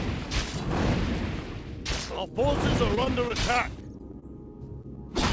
Our forces are under attack.